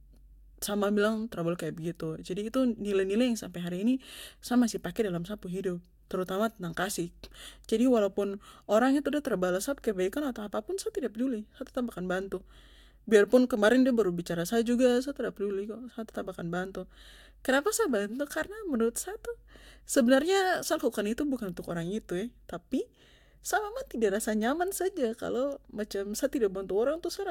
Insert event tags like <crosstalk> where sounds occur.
sa mama bilang tra boleh kaya begitu jadi itu nilai nilai yang sampe hari ini sa masih pake dalam sa pu hidup terutama tentang kasih jadi walaupun orang itu de tra balas sa pu kebaikan atau apapun sa tra peduli sa tetap akan bantu biarpun kemarin de baru bicara saya juga sa tra peduli sa tetap akan bantu kenapa sa bantu karna menurut sa tu sebenarnya sa lakukan itu bukan untuk orang itu <hesitation> tapi sa memang tidak rasa nyaman saja kalo macam sa tidak bantu orang tuh sa